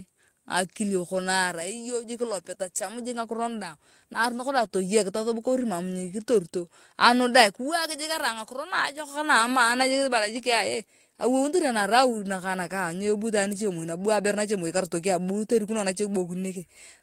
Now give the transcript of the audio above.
akilioko na arai iyong jik ilope tocham jik ngakiro nu daang naarunok dang toyek tothub kori mam nikitorito anu daang naarunok dang toyek tothub kori mam nikitorito anu dang kiwaak jik arai ngakiro naaajokak naaman bala jik eee awounitor narai awi nakaa nakaa nyebu ituan niche aa moi nabo bua aberu nache moi nabo karotik ayongaa bu torikunae nache bu kiboikin nege